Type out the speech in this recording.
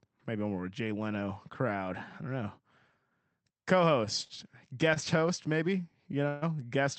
maybe i more of a Jay Leno crowd. I don't know. Co-host, guest host, maybe you know, guest